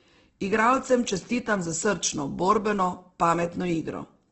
Igralcem čestitam za srčno, borbeno, pametno igro.